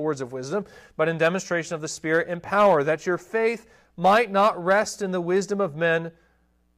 words of wisdom, but in demonstration of the Spirit and power, that your faith might not rest in the wisdom of men